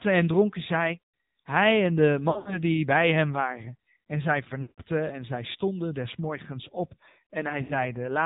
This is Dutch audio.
en dronken zij, hij en de mannen die bij hem waren. En zij vernachten en zij stonden des morgens op. En hij zeide, laat